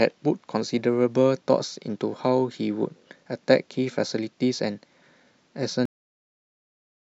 had put considerable thoughts into how he would attack key facilities and assassinate government